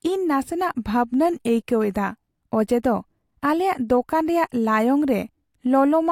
ᱤᱧ ᱱᱟᱥᱮᱱᱟᱜ ᱵᱷᱟᱵᱱᱟᱧ ᱟᱹᱭᱠᱟᱹᱣ ᱮᱫᱟ ᱚᱡᱮ ᱫᱚ ᱟᱞᱮᱭᱟᱜ ᱫᱚᱠᱟᱱ ᱨᱮᱭᱟᱜ ᱞᱟᱭᱚᱝ ᱨᱮ ᱞᱚᱞᱚᱢᱟᱱ